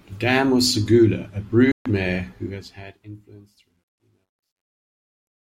The dam was Segula, a broodmare who has had influence through her female descendants.